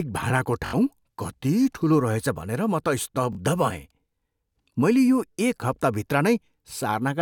भाडाको ठाउँ कति ठुलो रहेछ भनेर म त स्तब्ध भएँ। मैले यो एक हप्ताभित्र नै सार्नका